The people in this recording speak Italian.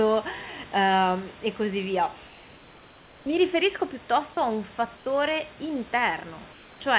eh, e così via. Mi riferisco piuttosto a un fattore interno, cioè